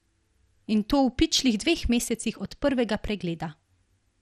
In to v pičlih dveh mesecih od prvega pregleda!